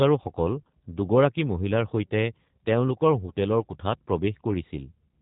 মল্লযুঁজাৰুসকল দুগৰাকী মহিলাৰ সৈতে তেওঁলোকৰ হোটেলৰ কোঠাত প্ৰৱেশ কৰিছিল।